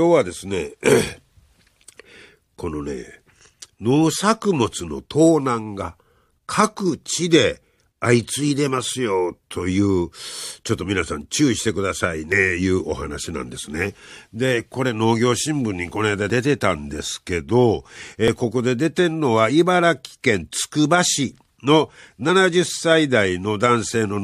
今日はですね、このね、農作物の盗難が各地で相次いでますよという、ちょっと皆さん注意してくださいね、いうお話なんですね。で、これ農業新聞にこの間出てたんですけど、えー、ここで出てんのは茨城県つくば市。の70歳代の男性の